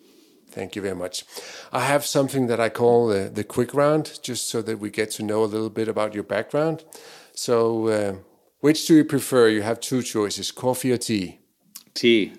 Thank you very much. I have something that I call uh, the quick round, just so that we get to know a little bit about your background. So, uh, which do you prefer? You have two choices coffee or tea? Tea.